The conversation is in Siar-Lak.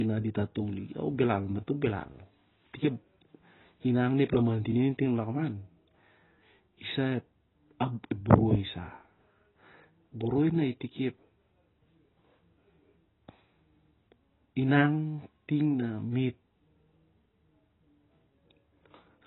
na dit a tong liki, a woh, mato bhelal. Itik ep inang na ep laantin in- ting lon lakman isah ep boroi sah. Boroi na itik ep inang ting na me't